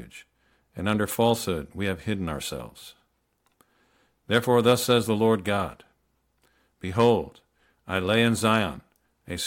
and under falsehood we have hidden ourselves. Therefore, thus says the Lord God Behold, I lay in Zion a